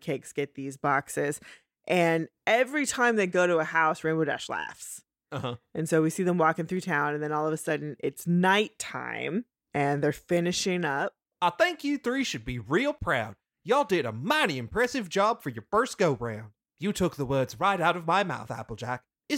cakes get these boxes. And every time they go to a house, Rainbow Dash laughs. Uh-huh. And so we see them walking through town, and then all of a sudden it's nighttime and they're finishing up. I think you three should be real proud. Y'all did a mighty impressive job for your first go round. You took the words right out of my mouth, Applejack. Isn't